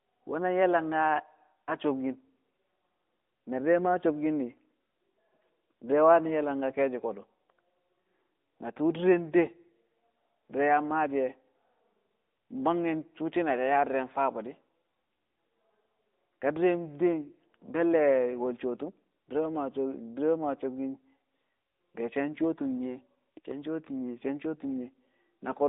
we̱ na ye̱ langka a sobkin na dɪre̱ maa sobkin di̱re̱ wani̱ ye̱ langka a ke̱e̱shi̱ ko̱du̱ na tu̱u̱ di̱re̱ de di̱re̱ yang maashi̱ e̱ bwangki̱n suu shi̱ne̱ na yaa di̱re̱ faa bu̱ di̱ ka di̱re̱ de be̱lle̱ we̱l coo tu̱m di̱re̱ we̱ maa so- sobkin di̱re̱ we̱ maa sobkin be̱ shi̱ yang coo tu̱m yi shi̱ yang coo tu̱m yi shi̱ yang coo tu̱m yi na